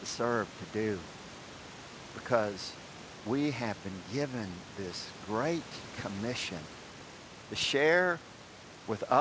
to serve, to do because we have been given this great commission to share with